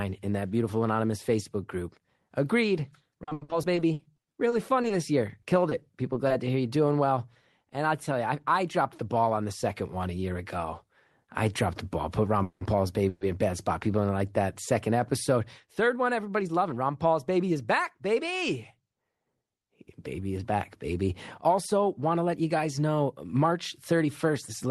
in that beautiful anonymous Facebook group agreed Ron Paul's Baby, really funny this year. Killed it. People glad to hear you doing well. And I tell you, I, I dropped the ball on the second one a year ago. I dropped the ball, put Ron Paul's baby in a bad spot. People didn't like that second episode. Third one, everybody's loving. Ron Paul's baby is back, baby. Baby is back, baby. Also, want to let you guys know March 31st, this is